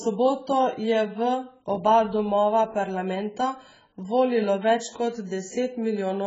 soboto je v oba domova parlamenta volilo več kot deset milijonov